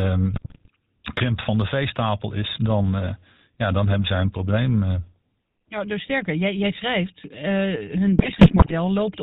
ehm, krimp van de veestapel is, dan, ja, dan hebben zij een probleem. Nou, dus sterker, jij, jij schrijft, uh, hun businessmodel loopt